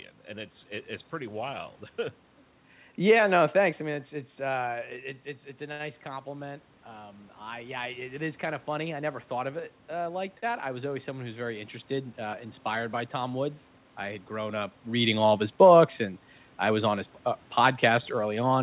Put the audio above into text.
and it's it, it's pretty wild. yeah, no, thanks. I mean, it's it's uh, it's it's a nice compliment. Um, I yeah, it, it is kind of funny. I never thought of it uh, like that. I was always someone who's very interested, uh, inspired by Tom Woods. I had grown up reading all of his books and I was on his uh, podcast early on